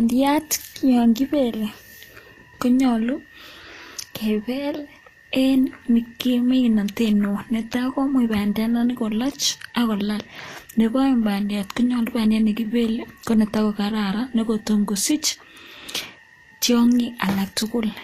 Bandiat yon kibele, konyolu kebel en ming'inotet neo. Ne tai komuch bandiani koloch agolal. Nebo oeng bandiat, konyolu bandiat ne kibele ko netogokararan ne kotomkosich tiong'ik alak tugul.